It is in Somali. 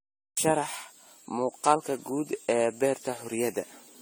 sharax muuqaalka guud ee beerta xorriyadda